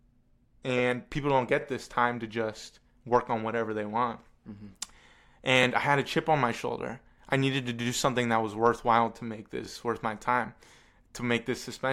and people don't get this time to just work on whatever they want. Mm-hmm and I had a chip on my shoulder. I needed to do something that was worthwhile to make this worth my time, to make this suspension